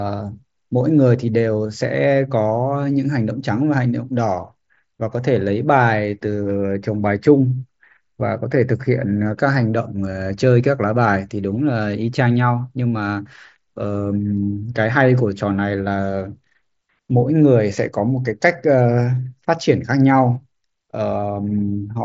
mỗi người thì đều sẽ có những hành động trắng và hành động đỏ và có thể lấy bài từ chồng bài chung và có thể thực hiện ờ, các hành động ờ, chơi các lá bài thì đúng là y chang nhau nhưng mà ờ, cái hay của trò này là mỗi người sẽ có một cái cách ờ, phát triển khác nhau Ờ, họ